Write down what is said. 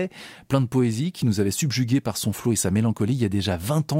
plein de poésie qui nous avait subjugué par son flot et sa mélancolie il y a déjà 20 ans